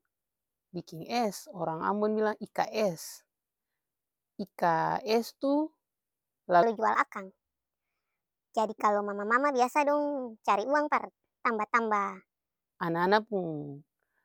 biking es, orang ambon bilang ika es. Ika es tuh lalu jual akang, jadi kalu mama-mama biasa dong cari uang par tamba-tamba ana-ana pung